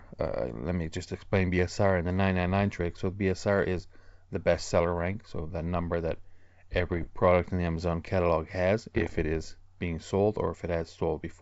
uh, let me just explain BSR and the 999 trick. So BSR is the best seller rank, so the number that every product in the Amazon catalog has if it is being sold or if it has sold before.